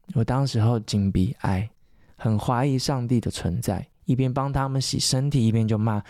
我当时候紧闭，哀，很怀疑上帝的存在，一边帮他们洗身体，一边就骂